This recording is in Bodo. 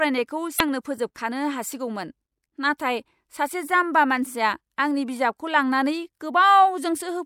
फरायनायखौ सिगांनो फोजोबखानो हासिगौमोन, नाथाय सासे जाम्बा मानसिया आंनि बिजाबखौ लांनानै गोबावजोंसो